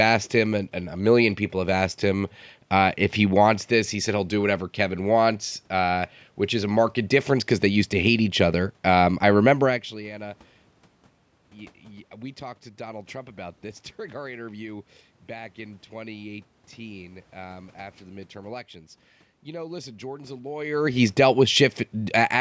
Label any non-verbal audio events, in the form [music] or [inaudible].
asked him, and, and, a million people have asked him uh, if he wants this. He said he'll do whatever Kevin wants, uh, which is a marked difference because they used to hate each other. Um, I remember actually, Anna. we talked to Donald Trump about this [laughs] during our interview back in 2018. Um, after the midterm elections. You know, listen, Jordan's a lawyer. He's dealt with Schiff, Adam